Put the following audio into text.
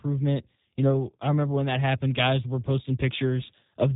improvement. You know, I remember when that happened, guys were posting pictures of